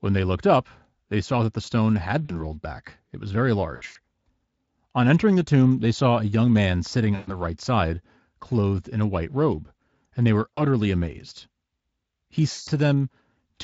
When they looked up, they saw that the stone had been rolled back. It was very large. On entering the tomb, they saw a young man sitting right side, clothed in a white robe and they were utterly amazed. He said to them,